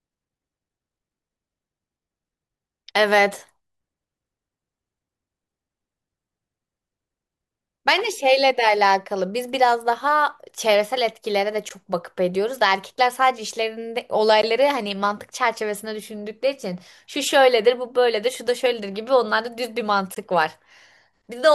Evet. Bence şeyle de alakalı. Biz biraz daha çevresel etkilere de çok bakıp ediyoruz da erkekler sadece işlerinde olayları hani mantık çerçevesinde düşündükleri için şu şöyledir, bu böyledir, şu da şöyledir gibi onlarda düz bir mantık var. Bizde